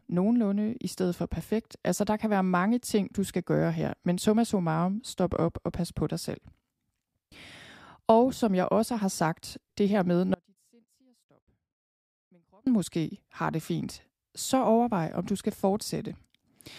nogenlunde i stedet for perfekt. Altså der kan være mange ting, du skal gøre her, men summa summarum, stop op og pas på dig selv. Og som jeg også har sagt, det her med, når måske har det fint, så overvej, om du skal fortsætte.